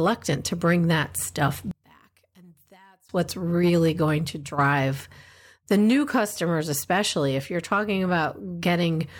reluctant to bring that stuff back. And that's what's really going to drive the new customers especially if you're talking about getting